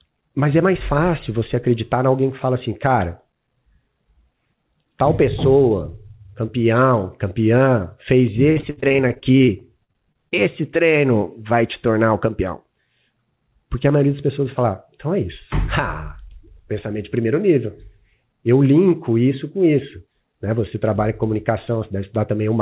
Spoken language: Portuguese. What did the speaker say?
mas é mais fácil você acreditar em alguém que fala assim, cara, tal pessoa, campeão, campeã, fez esse treino aqui, esse treino vai te tornar o campeão. Porque a maioria das pessoas vai falar, então é isso. Ha! Pensamento de primeiro nível. Eu linko isso com isso. Né? Você trabalha em comunicação, você deve estudar também o